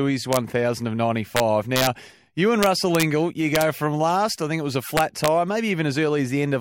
Tooheys one thousand of ninety five. Now, you and Russell Ingall, you go from last, I think it was a flat tire, maybe even as early as the end of